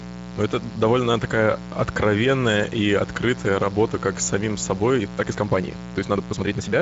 Но ну, это довольно такая откровенная и открытая работа как с самим собой, так и с компанией. То есть надо посмотреть на себя,